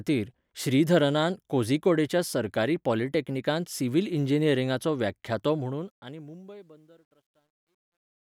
खातीर, श्रीधरनान कोझीकोडेच्या सरकारी पॉलिटॅक्निकांत सिव्हील इंजिनियरिंगाचो व्याख्यातो म्हुणून आनी मुंबय बंदर ट्रस्टांत एक वर्स